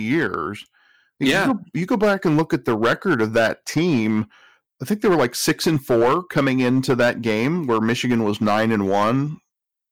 years. You yeah. Go, you go back and look at the record of that team. I think they were like six and four coming into that game where Michigan was nine and one.